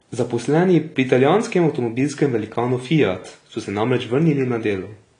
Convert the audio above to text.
Zaposleni pri italijanskem avtomobilskem velikanu Fiat so se namreč vrnili na delo.